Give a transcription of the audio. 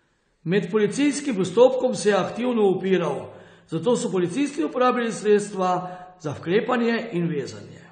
Med policijskim postopkom se je aktivno upiral, zato so policisti uporabili sredstva za vklepanje in vezanje.